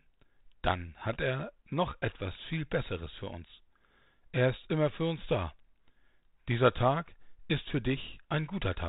dann hat er noch etwas viel Besseres für uns. Er ist immer für uns da. Dieser Tag ist für dich ein guter